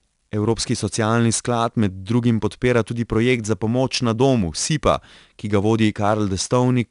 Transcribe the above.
Evropski socialni sklad med drugim podpira tudi projekt za pomoč na domu Sipa, ki ga vodi Karel Destovnik